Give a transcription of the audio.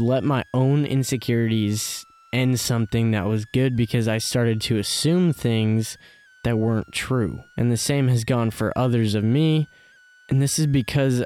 let my own insecurities end something that was good because I started to assume things that weren't true. And the same has gone for others of me and this is because